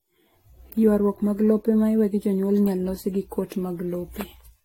Ywaruok mag lope ma iwe gi jonyuol inyal losi gi kot mag lope